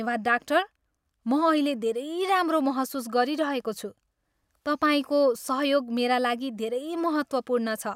Doctor! म अहिले धेरै राम्रो महसुस गरिरहेको छु। तपाईँको सहयोग मेरा लागि धेरै महत्त्वपूर्ण छ।